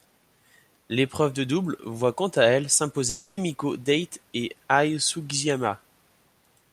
L'épreuve de double voit quant à elle s'imposer Kimiko Date et Ai Sugiyama.